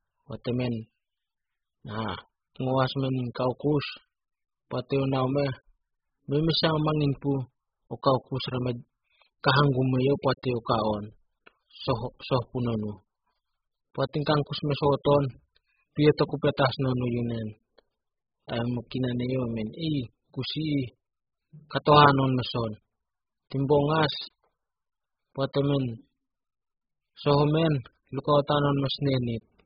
Poat emen ngo as men kao kus, poat eyouh nao meh, mei mes ah mamangin puh o kao kus ra me ka hangum me youh poat eyouh ka on, soh punonuh. Piet oku petas nonuh yu nen. Ai men mu kinan eyouh ai men, "Aih, kus i ih kato hanon mes on. Tin bong as, poat emen soh omen, lukaut hanon mes ne nit.